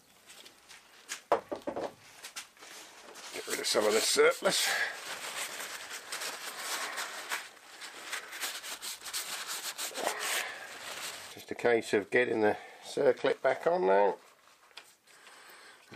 some of this surplus. Just a case of getting the circlip back on now.